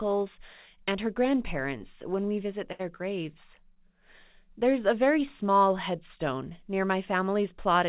uncles, and her grandparents when we visit their graves. There's a very small headstone near my family's plot